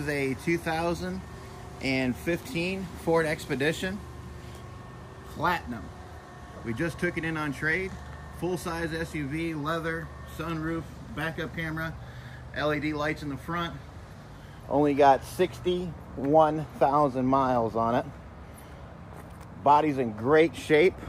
is a 2015 Ford Expedition Platinum. We just took it in on trade. Full-size SUV, leather, sunroof, backup camera, LED lights in the front. Only got 61,000 miles on it. Body's in great shape.